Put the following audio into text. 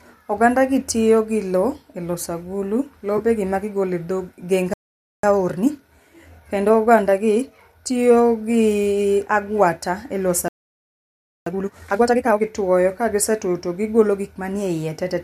Oganda gi tiyogi lowo eloso agulu. Lobegi magigolo egeng aorni kendo ogandagi tiyogii agwata eloso agulu. Agwata gikawo gituoyo kagisetuo to gi golo gik manie eiye tete.